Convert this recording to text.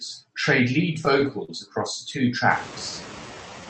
trade lead vocals across the two tracks.